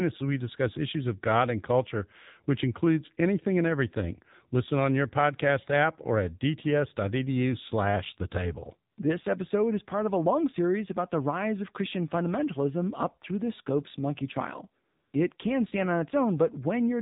us as we discuss issues of God and culture, which includes anything and everything. Listen on your podcast app or at dts.edu slash the table. This episode is part of a long series about the rise of Christian fundamentalism up through the Scopes monkey trial. It can stand on its own, but when you're